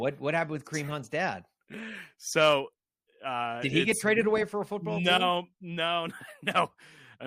what what happened with Kareem Hunt's dad? So uh, Did he get traded away for a football? No, team? no, no,